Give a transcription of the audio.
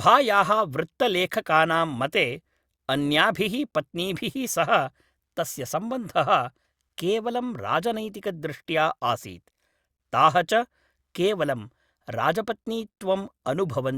सभायाः वृत्तलेखकानां मते, अन्याभिः पत्नीभिः सह तस्य सम्बन्धः केवलं राजनैतिकदृष्ट्या आसीत्, ताः च केवलं राजपत्नीत्वम् अनुभवन्ति